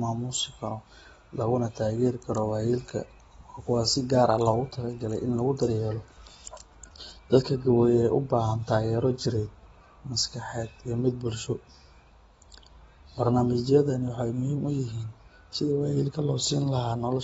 maamuusi karo laguna taageeri karo waayeelka waa kuwa si gaar ah loogu talagalay in lagu daryeelo dadka gaboobay ee u baahan taageero jireed, maskaxeed iyo mid bulsho. Barnaamijyadani waxa ay muhiim u yihiin sidii waayeelka loo siin lahaa nolol